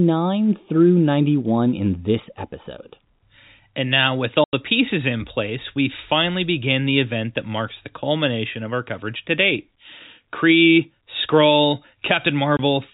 89 through 91 in this episode. And now, with all the pieces in place, we finally begin the event that marks the culmination of our coverage to date. Kree, Skrull, Captain Marvel,